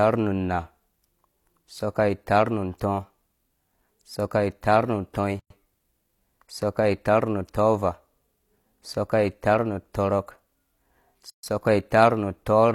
itaar na anaa, sɔka itaarna atɔɔ, sɔka itaar nu tɔnyin, sɔka itaarnu tɔvaa, sɔka itaar nu tɔrɔk, sɔka itaar nu tɔrha,